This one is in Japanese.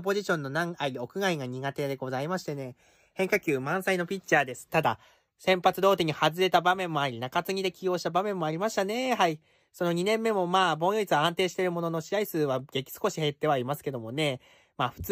ポジションの難愛、屋外が苦手でございましてね、変化球満載のピッチャーです。ただ、先発同点に外れた場面もあり、中継ぎで起用した場面もありましたね。はい。その2年目もまあ、防御率は安定しているものの、試合数は激少し減ってはいますけどもね。まあ、普